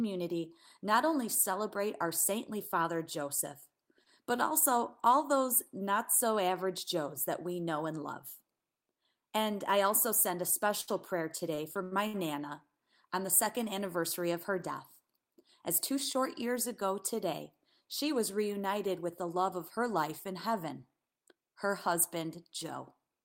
community not only celebrate our saintly father Joseph, but also all those not so average Joes that we know and love. And I also send a special prayer today for my Nana on the second anniversary of her death, as two short years ago today, she was reunited with the love of her life in heaven, her husband, Joe.